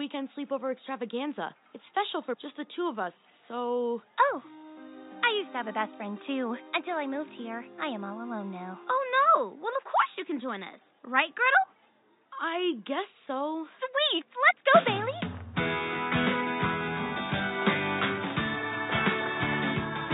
Weekend Sleepover Extravaganza. It's special for just the two of us, so... Oh, I used to have a best friend, too. Until I moved here, I am all alone now. Oh, Oh, well, of course you can join us. Right, Griddle? I guess so. Sweet! Let's go, Bailey!